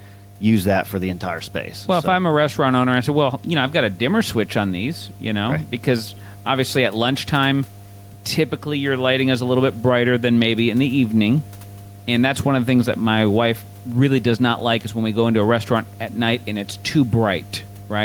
use that for the entire space. Well, so. if I'm a restaurant owner, I said, well, you know, I've got a dimmer switch on these, you know, right. because obviously at lunchtime, typically your lighting is a little bit brighter than maybe in the evening. And that's one of the things that my wife really does not like is when we go into a restaurant at night and it's too bright, right?